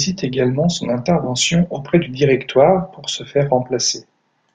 également son intervention auprès du Directoire pour se faire remplacer.